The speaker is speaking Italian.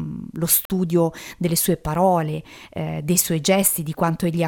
mm, lo studio delle sue parole, eh, dei suoi gesti, di quanto egli ha